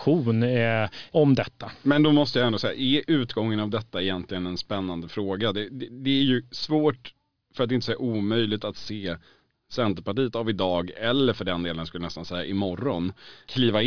diskussion eh, om detta. Men då måste jag ändå säga, är utgången av detta egentligen en spännande fråga? Det, det, det är ju svårt svårt, för att inte säga omöjligt, att se Centerpartiet av idag, eller för den delen skulle jag nästan säga imorgon, kliva